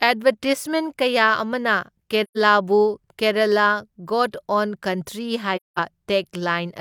advertisement ꯀꯌꯥ ꯑꯃꯅ ꯀꯦꯔꯥꯂꯥꯕꯨ ꯀꯦꯔꯥꯂꯥ, ꯒꯣꯗ ꯑꯣꯟ ꯀꯟꯇ꯭ꯔꯤ ꯍꯥꯏꯕ ꯇꯦꯒꯂꯥꯏꯟ